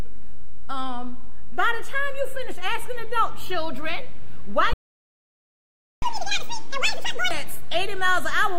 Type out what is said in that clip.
Um, by the time you finish asking adult children why you need to get out the street and why is the truck going at 80 miles an hour